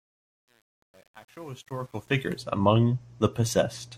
two appearances by actual historical figures among the possessed.